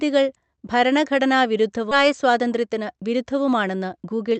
ഭരണഘടനാ വിരുദ്ധവും അഭിപ്രായ സ്വാതന്ത്ര്യത്തിന് വിരുദ്ധവുമാണെന്ന് ഗൂഗിൾ